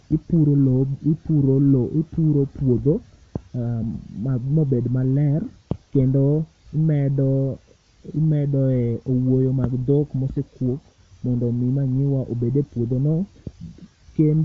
ipuro lob, ipuro lo, ipuro puodho mabed maler. Kendo imedo, imedoe owuoyo mag dhok mosekuok mondo mi manyiwa obede puodho no.